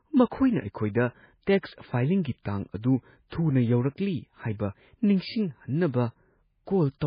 ꯃꯈꯣꯏꯅ ꯑꯩꯈꯣꯏꯗ ꯇꯦꯛꯁ ꯐꯥꯏꯂꯤꯡꯒꯤ ꯇꯥꯡ ꯑꯗꯨ ꯊꯨꯅ ꯌꯧꯔꯛꯂꯤ ꯍꯥꯏꯕ ꯅꯤꯡꯁꯤꯡꯍꯟꯅꯕ ꯀꯣꯜ